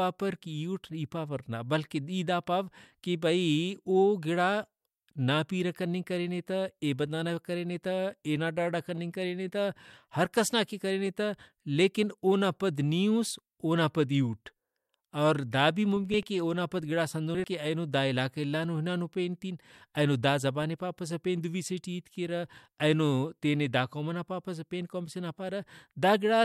پاپر کہ ای اٹ ای پاپر بلکہ ای دا پاو کہ بھئی او گڑا نا پیرہ کننگ کرینے تہ اے بندغ نا کرینے تہ اے نا ڈاڈا کننگ کرینے تہ ہرکس نا کہ کرینے تہ لیکن اونا پد نی اُس اونا پد ای اٹ۔ اور دا بھی ممکن کہ اونا پد گڑاس ہندنو کہ اینو دا علاقہ ئے اِلانو ہنانو پین تین اینو دا زبان ئے پاپسہ پین دُوی سے ٹی ہیت کیرہ اینو تینے قوم ئنا پاپسہ پین قوم ئسے نا پارہ دا